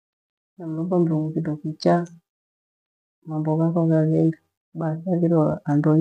namlomba Mrungu kindo kicha mambo ghakwa ghaghende bathi haghilegho handu